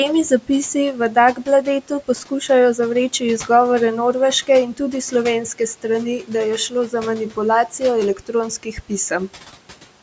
temi zapisi v Dagbladetu poskušajo zavreči izgovore norveške in tudi slovenske strani, da je šlo za manipulacijo elektronskih pisem.